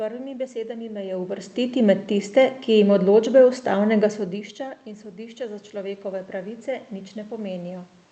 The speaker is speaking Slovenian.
prvimi besedami me je uvrstiti med tiste, ki jim odločbe ustavnega sodišča in sodišča za človekove pravice nič ne pomenijo.